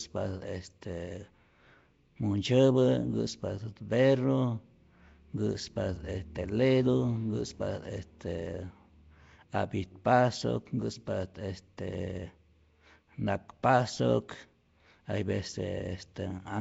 nkäspatä't este muntzyäpä, nkä'spatät berru, nkäspatä't este ledu, nkäspatä't este apit pasok, nkäspatä't este nakpasok, hay veces este